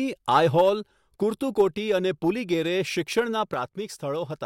આયહોલ, કુર્તુકોટી અને પુલિગેરે શિક્ષણના પ્રાથમિક સ્થળો